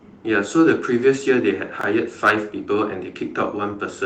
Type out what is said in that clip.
ya so the previous year they had hired five people and they kicked out one person